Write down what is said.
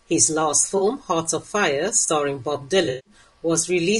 His last film, "Hearts of Fire", starring Bob Dylan, was released